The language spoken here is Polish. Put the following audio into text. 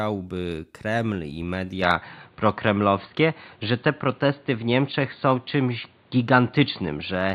chciałby Kreml i media prokremlowskie, że te protesty w Niemczech są czymś gigantycznym, że